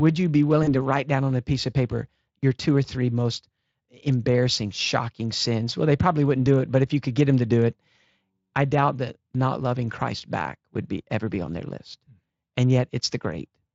would you be willing to write down on a piece of paper your two or three most embarrassing, shocking sins?" Well, they probably wouldn't do it. But if you could get them to do it, I doubt that not loving Christ back would be ever be on their list. And yet, it's the great